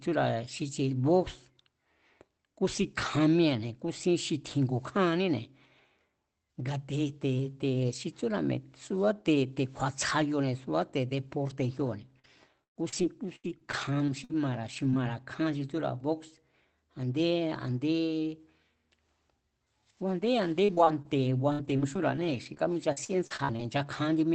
tsúra̱ xi tsi̱e̱ bos, kúsín kjan míée̱ne̱ kúsín xi tji̱ngu̱ kjáaníne̱ nga te̱, te̱ xi tsúra̱ mi̱e̱, te̱ kju̱a̱tsja kioba̱ne̱ subá te̱ deporte̱ kioba̱ne̱, kúsín, kúsín kjan xí mara̱, xi mara̱ kján xi tsúra̱ bós, a̱ndé, a̱ndé, ngu a̱ndé, a̱ndé guante̱, guante̱ mixúnra̱anée̱ xi káminchasíén tsjane̱ nchakjan índi